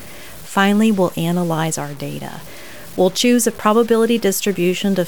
Finally, we'll analyze our data. We'll choose a probability distribution to